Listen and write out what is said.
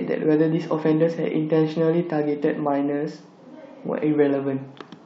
that whether these offenders had intentionally targeted minors was irrelevant